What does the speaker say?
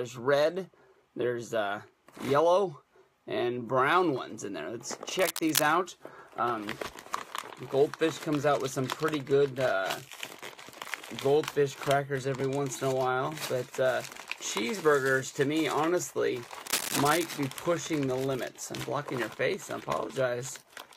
there's red, there's uh, yellow and brown ones in there. Let's check these out. Um, goldfish comes out with some pretty good uh, goldfish crackers every once in a while. But uh, cheeseburgers, to me, honestly, might be pushing the limits. I'm blocking your face. I apologize.